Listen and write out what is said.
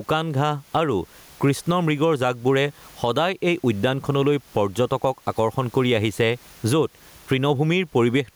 শুকান ঘাঁহ, আৰু কৃষ্ণমৃগৰ জাকবোৰে সদায় এই উদ্যানখনলৈ পৰ্য্যটকক আকৰ্ষণ কৰি আহিছে, য'ত তৃণভূমিৰ পৰিৱেশ